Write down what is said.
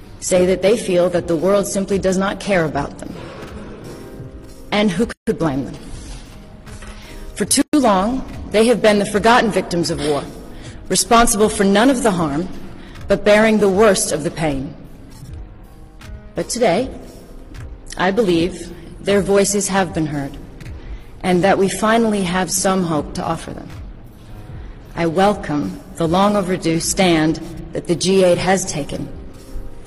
say that they feel that the world simply does not care about them. And who could blame them? For too long, they have been the forgotten victims of war responsible for none of the harm, but bearing the worst of the pain. But today, I believe their voices have been heard and that we finally have some hope to offer them. I welcome the long overdue stand that the G8 has taken